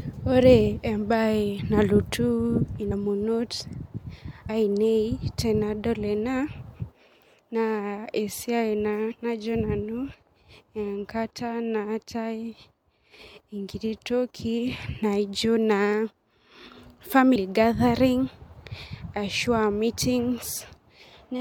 Orebenbae nalotu ndamunot ainei tanadol ena na esiai na najoenkata naatae enkiti toki naijo family gathering ashu a meetings